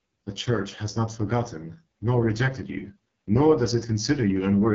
The Church has not forgotten nor rejected you, nor does it consider you unworthy.